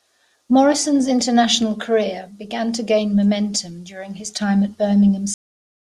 Morrison's international career began to gain momentum during his time at Birmingham